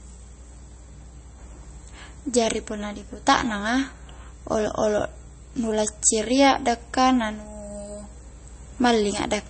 jari punna di kutaknang a olo'-olo nu lacciria a'dakka na nu mallinga